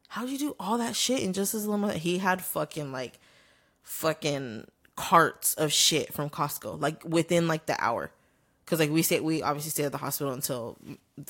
how'd you do all that shit in just as little? Money? He had fucking like, fucking carts of shit from Costco, like within like the hour, because like we stayed, we obviously stayed at the hospital until they